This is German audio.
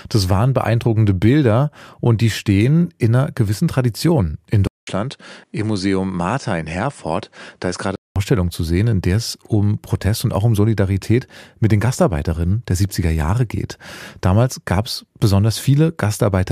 Das waren beeindruckende Bilder und die stehen in einer gewissen Tradition in Deutschland. Im Museum Martha in Herford, da ist gerade eine Ausstellung zu sehen, in der es um Protest und auch um Solidarität mit den Gastarbeiterinnen der 70er Jahre geht. Da damals gab es besonders viele Gastarbeiterinnen,